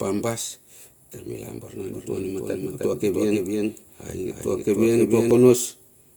pa bas tar mila ambar nandi utua kavieng. Ai utua namata kavieng, utua konos